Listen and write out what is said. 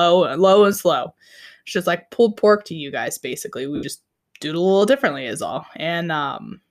slow, low and slow. It's just like pulled pork to you guys, basically. We just do it a little differently, is all. And, um,